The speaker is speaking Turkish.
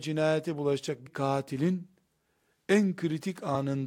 cinayete bulaşacak katilin en kritik anında